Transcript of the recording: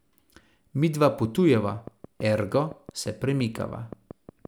Midva potujeva, ergo se premikava.